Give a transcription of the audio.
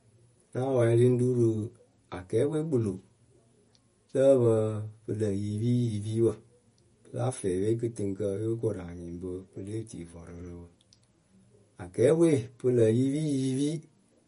Náa wɛɛlɩ ŋ́ ru rɨ akɛɛpǝ we kpɨlo lǝ ǝpǝ pɨ lǝ yiipiiyipi wǝ la fɛɛ we kɨtɨŋkǝ yóo kora nyɩŋ bɨ pɨ lée tii vɔrʊrǝ wǝ Akɛɛpǝ we pɨ lǝ yiipiyiipi